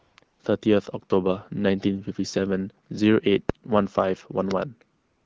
thirtieth October nineteen fifty seven zero eight one five one one